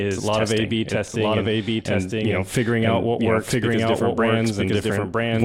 is testing. It's a lot of A/B testing and and you know figuring out what works because different brands